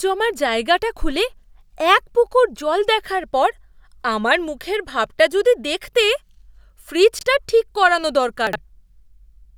জমার জায়গাটা খুলে এক পুকুর জল দেখার পর আমার মুখের ভাবটা যদি দেখতে! ফ্রিজটা ঠিক করানো দরকার।